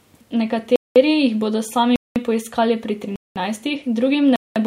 Nekateri jih bodo sami poiskali pri trinajstih, drugim ne